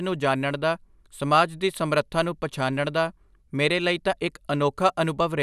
ਨੂੰ ਜਾਨਣ ਦਾ, ਸਮਾਜ ਦੀ ਸਮਰੱਥਾ ਨੂੰ ਪਛਾਨਣ ਦਾ, ਮੇਰੇ ਲਈ ਤਾਂ ਇਕ ਅਨੋਖਾ ਅਨੁਭਵ